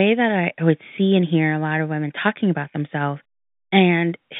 that I would see and hear a lot of women talking about themselves. And it